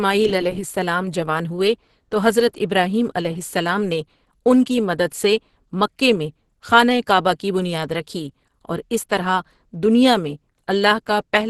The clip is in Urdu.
اسماعیل علیہ السلام جوان ہوئے تو حضرت ابراہیم علیہ السلام نے ان کی مدد سے مکے میں خانہ کعبہ کی بنیاد رکھی اور اس طرح دنیا میں اللہ کا پہلا